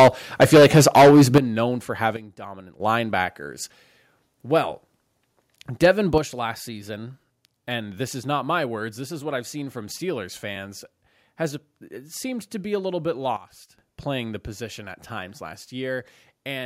I feel like has always been known for having dominant linebackers. Well, Devin Bush last season, and this is not my words, this is what I've seen from Steelers fans, has a, to be a little bit lost playing the position at times last year. And